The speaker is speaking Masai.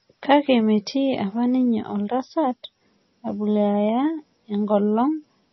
Kake metii apa ninye oltasat Abumayyaleh enkolong'